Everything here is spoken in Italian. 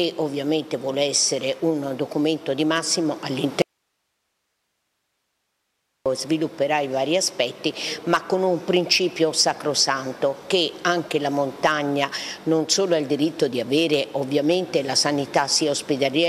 che ovviamente vuole essere un documento di massimo all'interno svilupperà i vari aspetti, ma con un principio sacrosanto che anche la montagna non solo solo ha il diritto di avere ovviamente la sanità sia ospedaliera